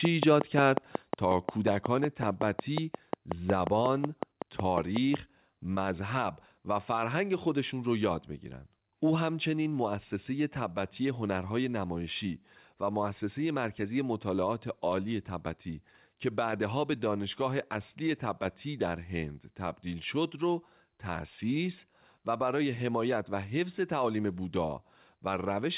ایجاد کرد تا کودکان تبتی زبان، تاریخ، مذهب و فرهنگ خودشون رو یاد بگیرن او همچنین مؤسسه تبتی هنرهای نمایشی و مؤسسه مرکزی مطالعات عالی تبتی که بعدها به دانشگاه اصلی تبتی در هند تبدیل شد رو تأسیس و برای حمایت و حفظ تعالیم بودا و روش